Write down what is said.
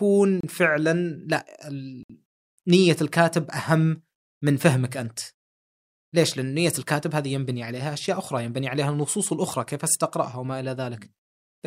يكون فعلا لا نيه الكاتب اهم من فهمك انت ليش؟ لأن نية الكاتب هذه ينبني عليها أشياء أخرى ينبني عليها النصوص الأخرى كيف ستقرأها وما إلى ذلك